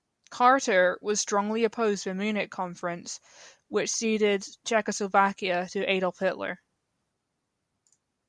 Carter was strongly opposed to the Munich Conference, which ceded Czechoslovakia to Adolf Hitler.